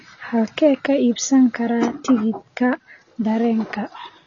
halkee ka iibsan karaa tigidhka tareenka